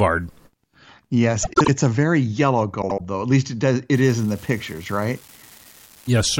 Yes, it, it's a very yellow gold though. At least it does. It is in the pictures, right? Yes,